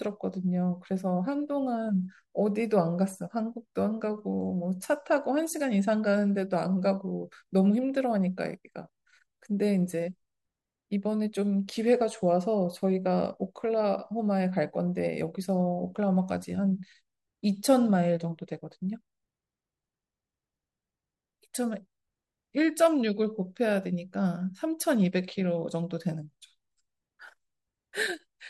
힘들었거든요. 그래서 한동안 어디도 안 갔어. 한국도 안 가고 뭐 차 타고 한 시간 이상 가는데도 안 가고 너무 힘들어하니까 애기가. 근데 이제 이번에 좀 기회가 좋아서 저희가 오클라호마에 갈 건데 여기서 오클라호마까지 한 2,000마일 정도 되거든요. 이천 1.6을 곱해야 되니까 3,200km 정도 되는 거죠.